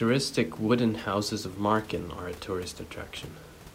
characteristic wooden houses of Marken are a tourist attraction.